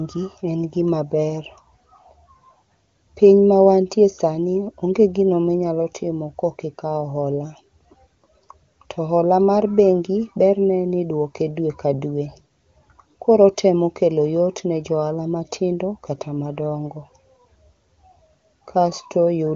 bengi en gima ber, piny mawantie sani onge gino minyalo timo kokikawo hola. To hola mar bengi berne nidwoke dwe ka dwe, koro otemo kelo yot ne johala matindo kata madongo. Kasto yude